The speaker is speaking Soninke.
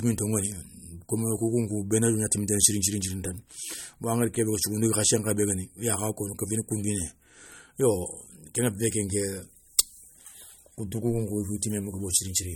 timin to nguéni, komi wokou nkou nkou bénéli gna timinténi sirin nthiri nthiri ntane, bo angadi ké bé ko sougou ndigui khassé nkha bé guéni yo awkho comme a kha kéfini kun fini ya, yo kenga fé kénké, koutou kou kou nkou i timé ma gobo sirin nthiri